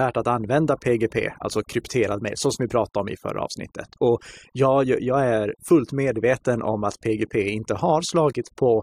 att använda PGP, alltså krypterad mejl, så som vi pratade om i förra avsnittet. Och jag, jag är fullt medveten om att PGP inte har slagit på